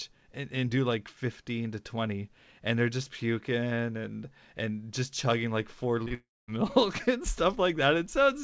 and, and do like 15 to 20 and they're just puking and and just chugging like four liters milk and stuff like that it sounds